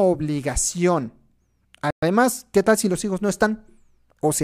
obligación. Además, ¿qué tal si los hijos no están? ¿O se